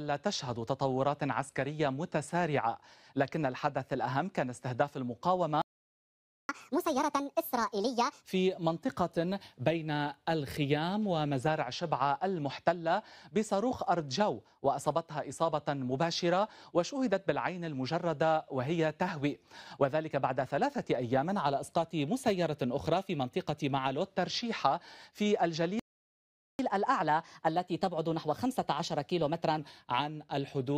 تشهد تطورات عسكرية متسارعة لكن الحدث الأهم كان استهداف المقاومة مسيرة إسرائيلية في منطقة بين الخيام ومزارع شبعة المحتلة بصاروخ أرض جو وأصابتها إصابة مباشرة وشهدت بالعين المجردة وهي تهوي وذلك بعد ثلاثة أيام على إسقاط مسيرة أخرى في منطقة معلوت ترشيحة في الجليل الأعلى التي تبعد نحو 15 كيلو مترا عن الحدود